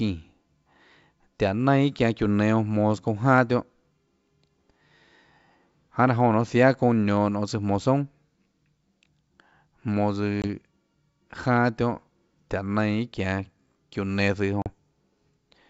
tanâ mánhå nainå guiohà nonê jáhå tsøã aã çuønã nonê jonã tuã tsøã